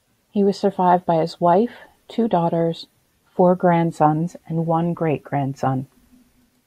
He was survived by his wife, two daughters, four grandsons, and one great-grandson.